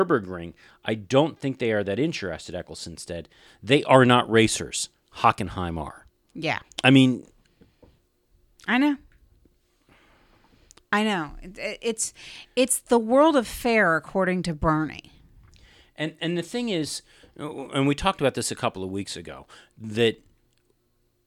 Nurburgring, I don't think they are that interested, Ecclestone said. They are not racers. Hockenheim are. Yeah. I mean, I know. I know. It's it's the world of fair according to Bernie. And and the thing is, uh, and we talked about this a couple of weeks ago that